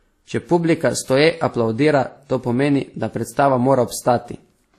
Če publika stoje aplavdira, to pomeni, da predstava mora obstati.